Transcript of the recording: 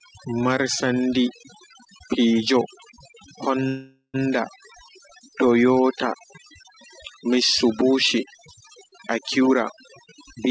Marsandi pijo hoonda toyota missuɓushi akura ɓee